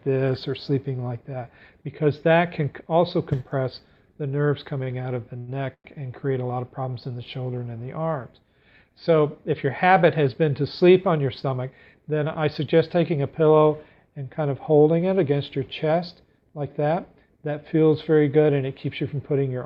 this or sleeping like that, because that can also compress the nerves coming out of the neck and create a lot of problems in the shoulder and in the arms. So if your habit has been to sleep on your stomach, then I suggest taking a pillow and kind of holding it against your chest like that. That feels very good and it keeps you from putting your